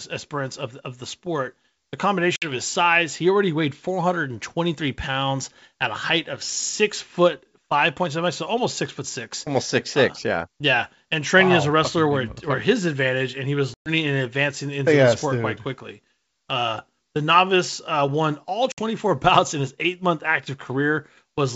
aspirants of, of the sport. The combination his size, he already weighed 423 pounds at a height of six foot five point seven, so almost six foot six, almost six six, uh, yeah, yeah. And training wow, as a wrestler were, were his advantage, and he was learning and advancing into yes, the sport dude. quite quickly. Uh, the novice uh, won all twenty four bouts in his eight month active career. Was